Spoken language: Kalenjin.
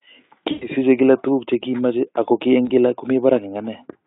Kisiche gila tuguk chekimoche ago ki en kila komi parak en ane.